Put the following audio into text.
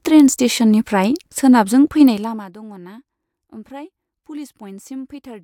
Train स्टेशननिफ्राय सोनाबजों फैनाय लामा दङना, ओमफ्राय पुलिस पइन्टसिम फैथारदो।